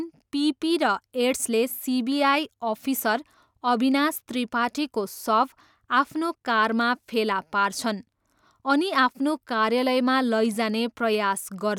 PP र एड्सले CBI officer Avinash त्रिपाठीको शव आफ्नो कारमा फेला पार्छन् अनि आफ्नो कार्यालयमा लैजाने प्रयास